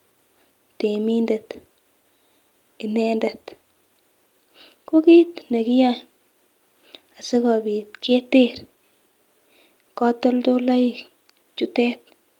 temindet inendet. Ko kit nekiyoe sikopit keter kotoldolik chutet